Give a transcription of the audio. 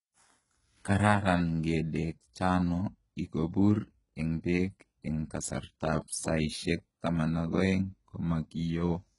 Kararan ngedek chano ikopur en pek en kasarta ap saishek 12 komakiyoo